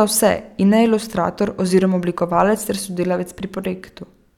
vse in ne ilustrator oziroma oblikovalec ter sodelavec pri projektu.